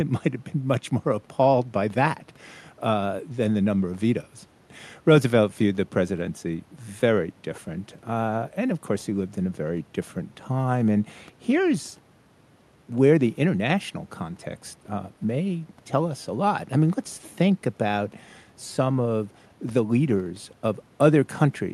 might have been much more appalled by that uh, than the number of vetoes. Roosevelt viewed the presidency very different. Uh, and of course, he lived in a very different time. And here's where the international context uh, may tell us a lot. I mean, let's think about some of the leaders of other countries